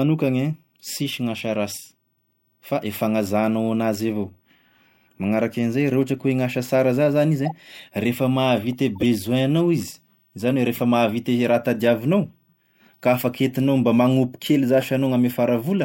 manokagny e, sisy gn'asa rasy fa e fanazanao anazy avao, manaraky an'izay raha ohatra ka hoe gn'asa sara za zany izy rehefa mahavita e besoin-nao izy, zany hoe rehefa mahavita e raha tadiavinao ka afaky entinao mba magnompo kely zash anao gn'ame fara vola